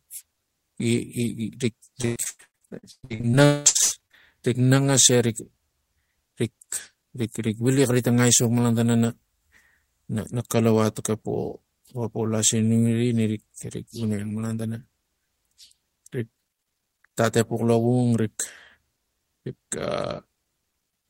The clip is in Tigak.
gi- gi- gi rik- rik- rik- rik na rik nangas erik rik- rik- rik ina malan tana rik tat epux lo lovung rik- rikl ah